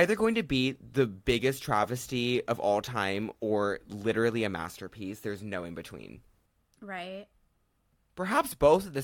either going to be the biggest travesty of all time or literally a masterpiece. There's no in between. Right. Perhaps both at the